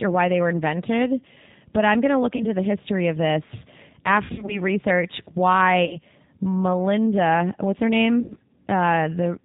or why they were invented, but I'm gonna look into the history of this after we research why Melinda, what's her name? Uh, the